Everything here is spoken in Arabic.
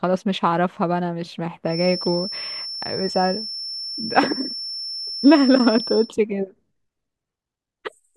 خلاص مش هعرفها بقى أنا مش محتاجاكوا آه، مش عارف لا لا ما تقولش كده